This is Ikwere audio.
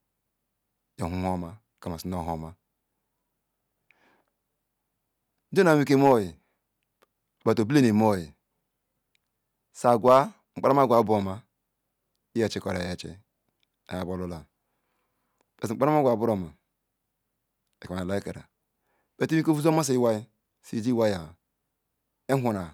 yo han no huma teama si nu bu hunma jinal wariken me oye bet obila nu oye saqua nki parama aqua bu oma iye chikori chi iya kanu aweyen bulula bet so kparama quar broma ikanu awiyen like kiri bet iweriken yosol massi iwai si ji iwai yen ihun ihunran